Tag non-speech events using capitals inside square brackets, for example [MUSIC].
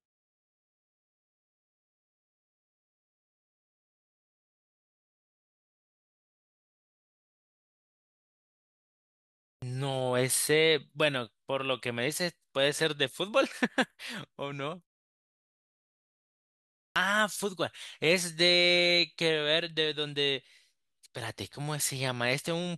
No, ese, bueno, por lo que me dices, puede ser de fútbol [LAUGHS] o no. Ah, fútbol. Es de que ver de donde Espérate, ¿cómo se llama? Este es un